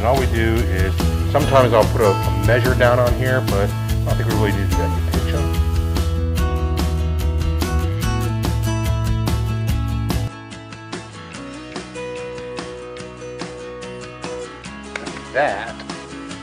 and all we do is, sometimes I'll put a, a measure down on here, but I don't think we really need to do that. that